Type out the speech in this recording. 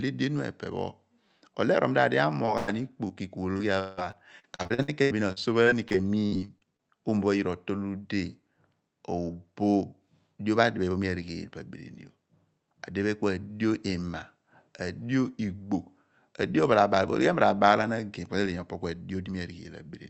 edien pho epe pho. Olo erol mudaad mo apam ikpoki ku ologbi pho abaal ani ken ka bile ni aagbo ni rimiim mo ku yoor opugho obile obol opo ku adio ima r'igbogh ku ologhi ami ra baal ghan ageny idipho edighibo opo ku adio di mi aru sien abirini